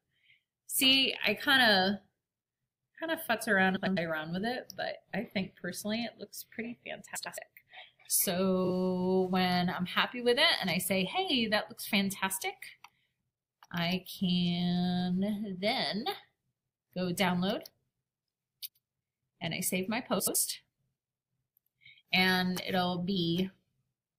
See, I kind of kind of futz around and play around with it, but I think personally it looks pretty fantastic. So when I'm happy with it and I say, hey, that looks fantastic, I can then go download and I save my post and it'll be